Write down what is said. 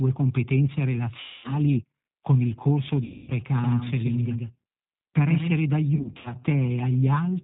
tue competenze relazionali con il corso di Core Counseling per essere d'aiuto a te e agli altri